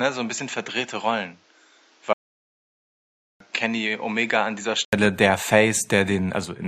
ne? So ein bisschen verdrehte Rollen. Kenny Omega an dieser Stelle der Face, der den, also in